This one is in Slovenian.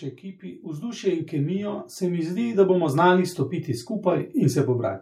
ekipi, vzdušje in kemijo se mi zdi, da bomo znali stopiti skupaj in se pobrati.